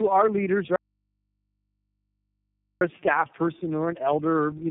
are leaders right a staff person or an elder, or, you